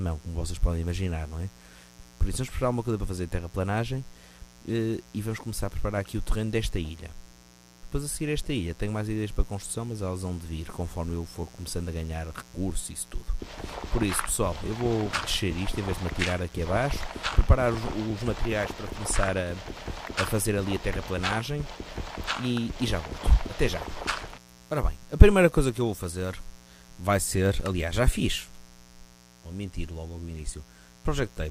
mão, como vocês podem imaginar, não é? Por isso vamos preparar alguma coisa para fazer terraplanagem eh, e vamos começar a preparar aqui o terreno desta ilha. Depois a seguir esta ilha, tenho mais ideias para construção, mas elas vão de vir conforme eu for começando a ganhar recursos e isso tudo. Por isso, pessoal, eu vou descer isto em vez de me atirar aqui abaixo, preparar os, os materiais para começar a, a, fazer ali a terraplanagem e, e já volto. Até já. Ora bem, a primeira coisa que eu vou fazer vai ser, aliás, já fiz. Vou mentir logo ao início. Project Table.